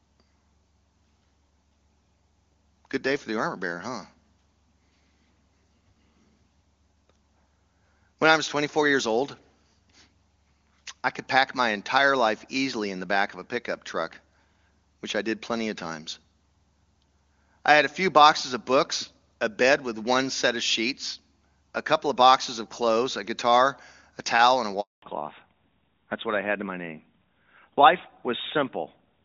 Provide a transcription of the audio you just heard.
Good day for the armor bearer, huh? When I was 24 years old, I could pack my entire life easily in the back of a pickup truck, which I did plenty of times. I had a few boxes of books, a bed with one set of sheets, a couple of boxes of clothes, a guitar, a towel, and a washcloth. That's what I had to my name. Life was simple,